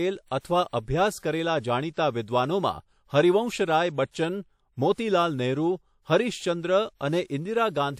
અથવા અભ્યાસ કરેલા જાણીતા વિદ્વાનોમાં હરિવંશરાય બચ્ચન, મોતીલાલ નેહરુ, હરીશ ચંદ્ર અને ઈન્દિરા